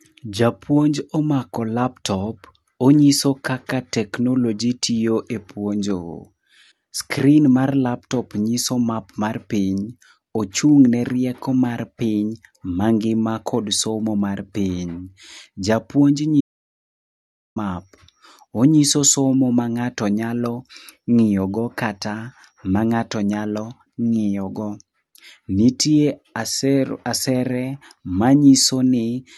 Japuonj omako laptop, onyiso kaka teknoloji tiyo e puonjo. screen mar laptop nyiso map mar piny, ochung'ne rieko mar piny mangima kod somo mar piny. Japuonj nyiso map. Onyiso somo ma ng'ato nyalo ng'iyogo kata ma ng'ato nyalo ng'iyogo. Nitie asere manyiso ni